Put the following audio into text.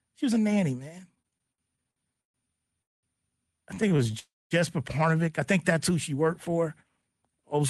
She was a nanny, man. I think it was Jesper Parnevik. I think that's who she worked for. Old